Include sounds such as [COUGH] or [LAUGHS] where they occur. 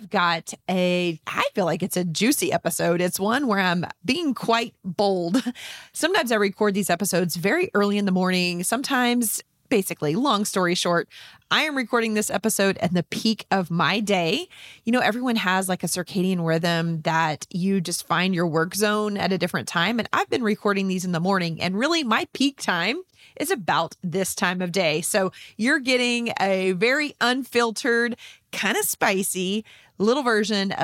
got a, I feel like it's a juicy episode. It's one where I'm being quite bold. [LAUGHS] Sometimes I record these episodes very early in the morning. Sometimes, basically, long story short, I am recording this episode at the peak of my day. You know, everyone has like a circadian rhythm that you just find your work zone at a different time. And I've been recording these in the morning, and really my peak time is about this time of day. So you're getting a very unfiltered, kind of spicy little version